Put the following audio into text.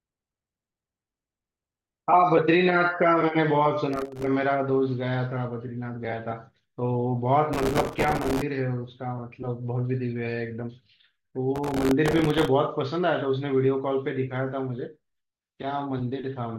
हाँ बद्रीनाथ का मैंने बहुत सुना मतलब मेरा दोस्त गया था बद्रीनाथ गया था तो बहुत मतलब क्या मंदिर है उसका मतलब बहुत भी दिव्य है एकदम तो वो मंदिर भी मुझे बहुत पसंद आया था उसने वीडियो कॉल पे दिखाया था मुझे क्या मंदिर था